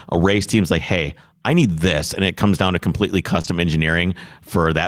a race team's like, hey, I need this, and it comes down to completely custom engineering for that